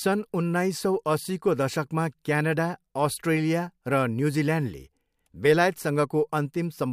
सन् उन्नाइस सौ अस्सीको दशकमा क्यानाडा, अस्ट्रेलिया र न्युजिल्यान्ड बेलायतसँगको अन्तिम